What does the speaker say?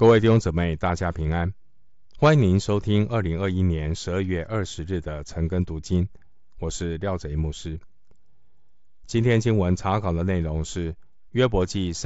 各位弟兄姊妹，大家平安！欢迎您收听二零二一年十二月二十日的晨更读经，我是廖贼牧师。今天经文查考的内容是《约伯记》